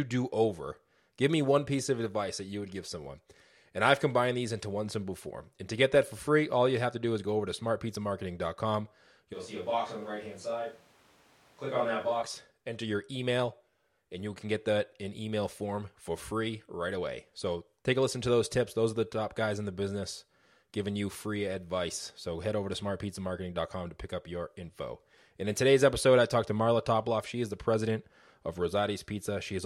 do over? Give me one piece of advice that you would give someone. And I've combined these into one simple form. And to get that for free, all you have to do is go over to smartpizzamarketing.com. You'll see a box on the right hand side. Click on that box, enter your email, and you can get that in email form for free right away. So take a listen to those tips. Those are the top guys in the business giving you free advice. So head over to smartpizzamarketing.com to pick up your info. And in today's episode, I talked to Marla Topliff. She is the president of Rosati's Pizza. She is